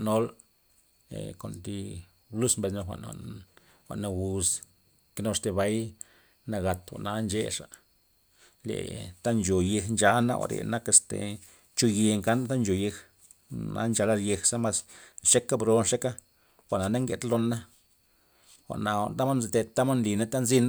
nol ee kon thi bluz mbesmen jwa'n- jwa'n n naguz nke nuxa thi bay nagat jwa'na nchexa le ta ncho yej nchanaba ke nak este choye ta nkanaba ncho yej, jwa'na ncha lar yej ze mas nxeka bro nxeka jwa'na na nked lon'na, jwa'na jwa'n tamod nzite tamod nlyna ta nzina